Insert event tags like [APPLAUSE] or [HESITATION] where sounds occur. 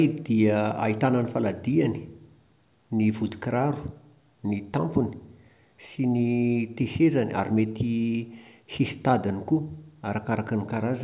dia [HESITATION] ahitana ny faladihany, ny vodin-kiraro, ny tampony sy ny [HESITATION] tehezany ary mety hisy tadiny koa arakaraky ny karazany